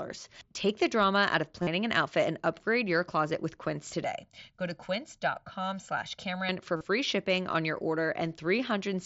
Take the drama out of planning an outfit and upgrade your closet with Quince today. Go to quince.com Indeed.com slash Cameron for free shipping on your order and 365